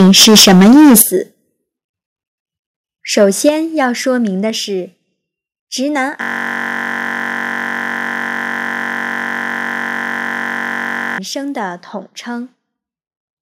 是什么意思。首先要说明的是，‘直男生的统称